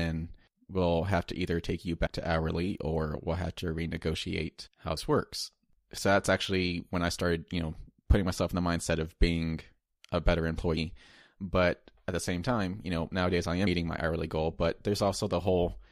then we'll have to either take you back to hourly or we'll have to renegotiate how this works. So that's actually when I started, you know, putting myself in the mindset of being a better employee. But at the same time, you know, nowadays I am meeting my hourly goal, but there's also the whole,